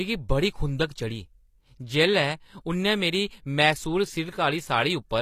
मिगी बड़ी खुंधक चढ़ी जेल्लै उ'न्नै मेरी मैसूर सिल्का आह्‌ली साड़ी उप्पर